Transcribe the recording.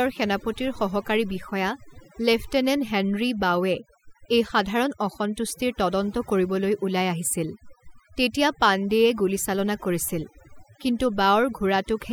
তেওঁৰ সেনাপতিৰ সহকাৰী বিষয়া লেফটেনেণ্ট হেনৰী বাউৱে এই সাধাৰণ অসন্তুষ্টিৰ তদন্ত কৰিবলৈ ওলাই আহিছিল, তেতিয়া পাণ্ডেয়ে গুলীচালনা কৰিছিল কিন্তু বাউৰ ঘোঁৰাটোকহে